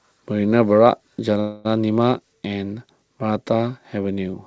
Marina Barrage Jalan Lima and Maranta Avenue